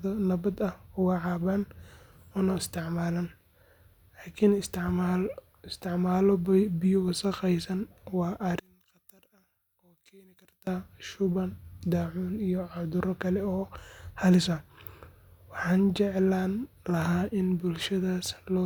nabad ah ugu cabbaan una isticmaalaan. In la isticmaalo biyo wasakhaysan waa arrin khatar ah oo keeni karta shuban, daacuun iyo cudurro kale oo halis ah. Waxaan jeclaan lahaa in bulshadaas loo